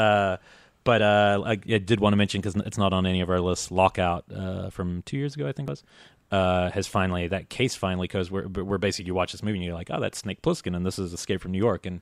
Uh, but uh, I, I, did want to mention because it's not on any of our lists. Lockout uh, from two years ago, I think was, uh, has finally that case finally because we're, we're basically you watch this movie and you're like oh that's Snake Plissken and this is Escape from New York and